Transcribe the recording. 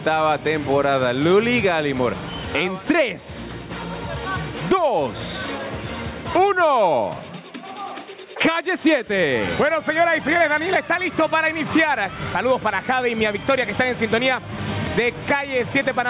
octava temporada, Luli Gallimore. En 3, 2, 1. Calle 7. Bueno, señoras y señores, Daniel está listo para iniciar. Saludos para Jade y Mia Victoria que están en sintonía de Calle 7